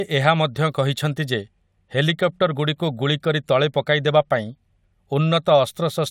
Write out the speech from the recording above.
ଏହା ମଧ୍ୟ କହିଛନ୍ତି ଯେ ହେଲିକପ୍ଟରଗୁଡ଼ିକୁ ଗୁଳି କରି ତଳେ ପକାଇଦେବା ପାଇଁ ଉନ୍ନତ ଅସ୍ତ୍ରଶସ୍ତ୍ର